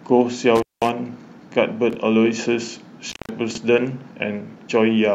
Koh Seow Chuan Cuthbert Aloysius Shepherdson and Chow Yian